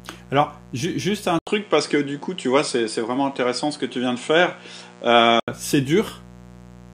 Alors, juste un truc, parce que du coup, tu vois, c'est vraiment intéressant ce que tu viens de faire. Euh, c'est dur.